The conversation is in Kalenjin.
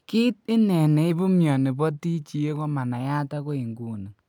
Kit ine ne ipu mioni po TGA komanayat agoi nguni.